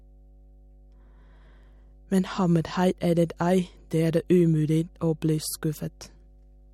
Men hammerhai eller ei - det er umulig å bli skuffet.